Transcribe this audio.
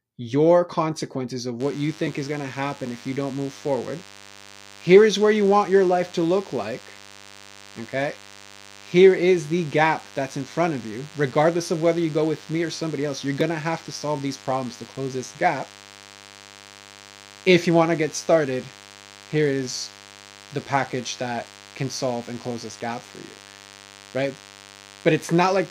your consequences of what you think is going to happen if you don't move forward. Here is where you want your life to look like. Okay. Here is the gap that's in front of you. Regardless of whether you go with me or somebody else, you're going to have to solve these problems to close this gap. If you want to get started, here is the package that can solve and close this gap for you right but it's not like